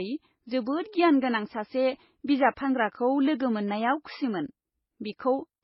जोबोद गियान गोनां सासे बिजाब फानग्राखौ लोगो मोन्नायाव खुसिमोन। बिखौ